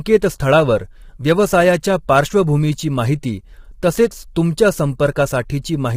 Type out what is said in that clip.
संकेतस्थळावर व्यवसायाच्या पार्श्वभूमीची माहिती तसेच तुमच्या संपर्कासाठीची माहिती